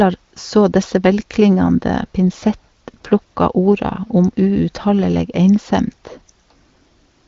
så desse velklingande, pinsettplukka orda om uuthaldeleg einsemd?